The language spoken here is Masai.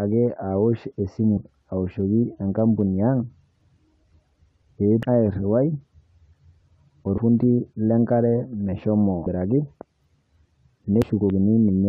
ake awosh esimu aoshoki enkampuni ang', petumi airriwai, orfundi lenkare meshomo aitobiraki, neshukokini